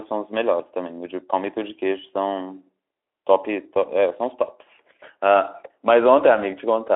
são os melhores também. O de palmito e o de queijo são top. to- é, são os tops. Ah, mas ontem, amigo, te contar.